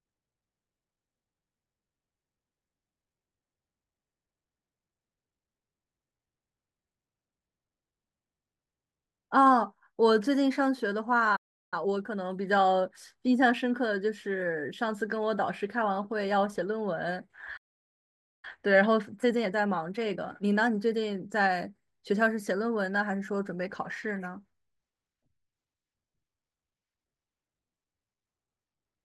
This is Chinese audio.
哦，我最近上学的话，我可能比较印象深刻的就是上次跟我导师开完会要写论文，对，然后最近也在忙这个。你呢？你最近在学校是写论文呢，还是说准备考试呢？